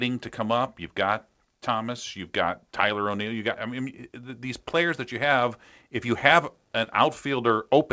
to come up. You've got Thomas. You've got Tyler O'Neill. You got I mean these players that you have. If you have an outfielder